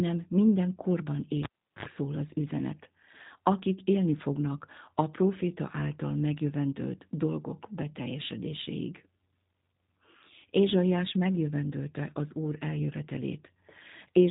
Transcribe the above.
hanem minden korban élőknek szól az üzenet, akik élni fognak a proféta által megjövendőlt dolgok beteljesedéséig. Ézsaiás megjövendőlte az Úr eljövetelét, és